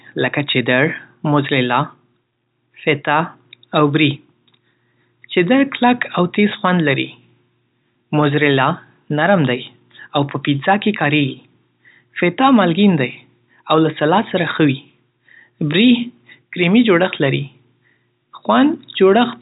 لکه چدر، موزرېلا، فېتا، او بری. چدر کلک او تېز خوند لري. موزرېلا نرم دی او په پیزا کې کارېږي. فېتا مالګین دی او له سلاد سره ښه وي. بری کریمي جوړښت لري. خوند، جوړښت